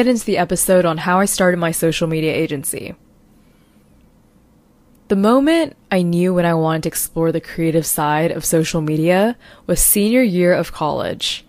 into the episode on how I started my social media agency. The moment I knew when I wanted to explore the creative side of social media was senior year of college.